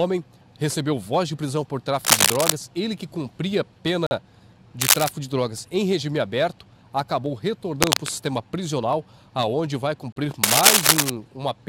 homem recebeu voz de prisão por tráfico de drogas, ele que cumpria pena de tráfico de drogas em regime aberto, acabou retornando para o sistema prisional, aonde vai cumprir mais um, uma pena